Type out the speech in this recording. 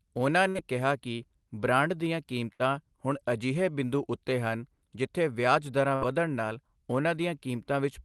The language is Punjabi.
ਉਹਨਾਂ ਨੇ ਕਿਹਾ ਕਿ ਬ੍ਰਾਂਡ ਦੀਆਂ ਕੀਮਤਾਂ ਹੁਣ ਅਜਿਹੇ ਬਿੰਦੂ ਉੱਤੇ ਹਨ ਜਿੱਥੇ ਵਿਆਜ ਦਰਾਂ ਵਧਣ ਨਾਲ ਉਹਨਾਂ ਦੀਆਂ ਕੀਮਤਾਂ ਵਿੱਚ